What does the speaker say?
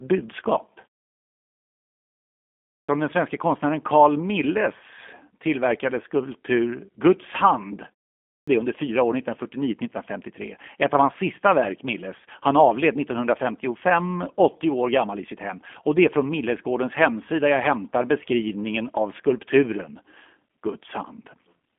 budskap. Jag om den svenska konstnären Carl Milles tillverkade skulptur Guds hand. Han det under fyra år, 1949-1953. Ett av hans sista verk, Milles. Han avled 1955, 80 år gammal i sitt hem. Och det är från Millesgårdens hemsida jag hämtar beskrivningen av skulpturen Guds hand.